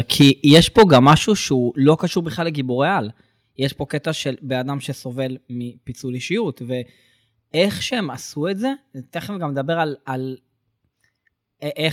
כי יש פה גם משהו שהוא לא קשור בכלל לגיבורי על. יש פה קטע של בן אדם שסובל מפיצול אישיות, ואיך שהם עשו את זה, תכף גם נדבר על, על איך